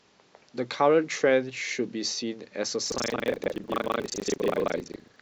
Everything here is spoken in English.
the current trend should be seen as a sign that demand is stabilising